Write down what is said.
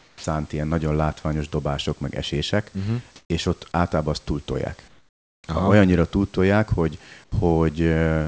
szánt ilyen nagyon látványos dobások, meg esések, uh-huh. és ott általában azt túltolják. Aha. Olyannyira túltolják, hogy, hogy